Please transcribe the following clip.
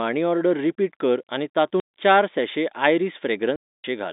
order repeat कर आनी तातूंत चार सैैशे आयरीस फ्रेग्रन्स सॅशे घाल